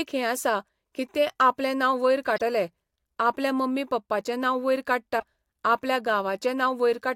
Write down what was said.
हें आसा की ते आपलें नांव वयर काडटले, आपल्या मम्मी पप्पाचें नांव वयर काडटा, आपल्या गांवांचें नांव वयर काडटा.